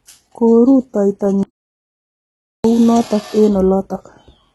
ko rutoitonyi u notok eng olotok.